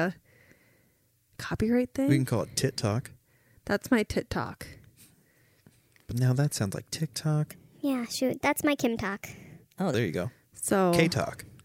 a copyright thing? We can call it Tit Talk. That's my TIT talk. But now that sounds like TikTok. Yeah, shoot. That's my Kim talk. Oh, there you go. So K talk